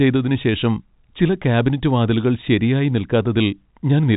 ചെയ്തതിന് ശേഷം ചില കാബിനറ്റ് വാതിലുകൾ ശരിയായി നിൽക്കാത്തത്തിൽ ഞാൻ